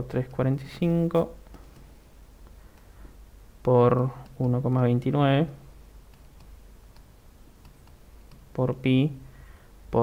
345 por 1,29 por pi